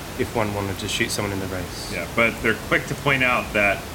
if one wanted to shoot someone in the race. Yeah, but they're quick to point out that